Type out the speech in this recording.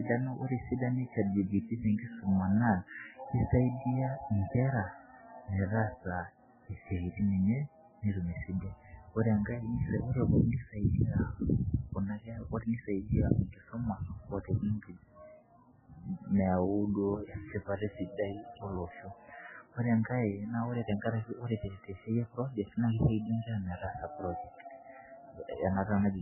esidano. ore esidano e Chatgpt naa nchere isaidia nkera metaasa isiatin enye, ore enkae nisaidia Kuna kera, o te isaidia enkisuma, meyau duo esipata sidai olosho. ore enkae naa ore tenkaraki esiai, e projects naa kisaidia nkera metaasa projects ena taa naji